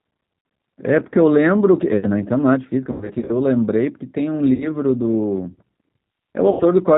É porque eu lembro que. Eu não entendo nada de física, mas é que eu lembrei porque tem um livro do É o autor do